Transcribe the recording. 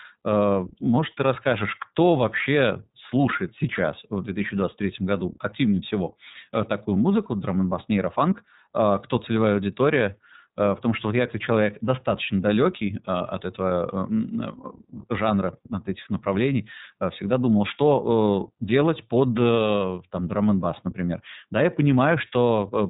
э, может, ты расскажешь, кто вообще слушает сейчас, в 2023 году, активнее всего э, такую музыку, драм н бас нейрофанк, кто целевая аудитория, Э, потому что вот я, как человек достаточно далекий э, от этого э, жанра, от этих направлений, всегда думал, что делать под там драм н бас например. Да, я понимаю, что